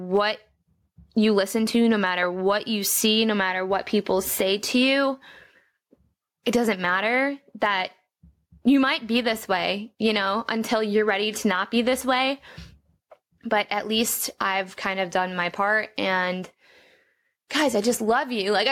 what you listen to, no matter what you see, no matter what people say to you, it doesn't matter that you might be this way, you know, until you're ready to not be this way. But at least I've kind of done my part. And guys, I just love you. Like, I